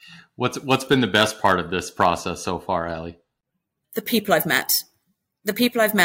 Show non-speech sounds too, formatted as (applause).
(laughs) what's what's been the best part of this process so far ali the people i've met the people I've